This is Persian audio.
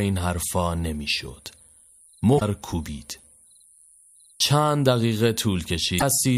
این حرفا نمیشد. در کوبید چند دقیقه طول کشید کسی